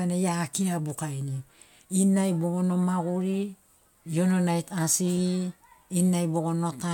vanagi gia akira bukarini, ininai bogono maguri, iono nai tu asigi, ininai bogono